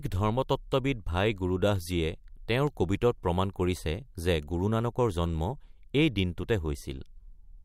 ধৰ্মতত্ত্ববিদ ভাই গুৰদাস জীয়ে তেওঁৰ 'কবিট'ত প্ৰমাণ কৰিছে যে গুৰু নানকৰ জন্ম এই দিনটোতে হৈছিল।